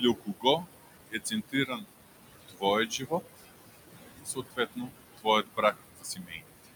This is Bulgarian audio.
около кого е центриран твоят живот и съответно твоят брак за семейните?